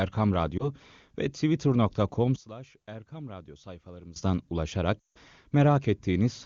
erkamradyo ve twitter.com slash erkamradyo sayfalarımızdan ulaşarak Merak ettiğiniz,